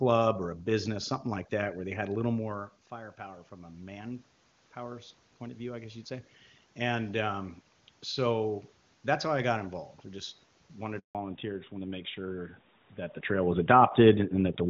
club or a business, something like that, where they had a little more firepower from a manpower point of view, I guess you'd say. And um, so that's how I got involved. I just wanted volunteer, just wanted to make sure that the trail was adopted and that the